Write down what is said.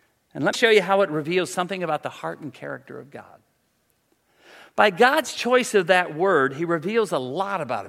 And let show you how it reveals something about the heart and character of God. By God's choice of that word, he reveals a lot about